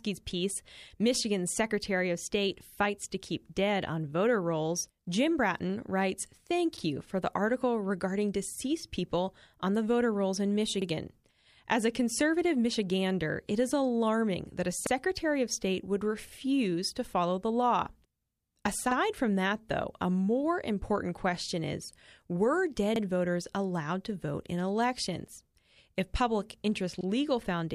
piece, Michigan's Secretary of State Fights to Keep Dead on Voter Rolls, Jim Bratton writes Thank you for the article regarding deceased people on the voter rolls in Michigan. As a conservative Michigander, it is alarming that a Secretary of State would refuse to follow the law. Aside from that, though, a more important question is were dead voters allowed to vote in elections? If Public Interest Legal